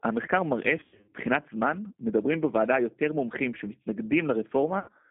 המחקר מראה שמבחינת זמן מדברים בוועדה יותר מומחים שמתנגדים לרפורמה